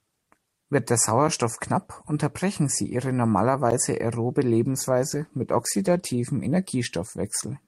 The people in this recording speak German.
Wird der Sauerstoff knapp, unterbrechen sie ihre normalerweise aerobe Lebensweise mit oxidativem Energiestoffwechsel.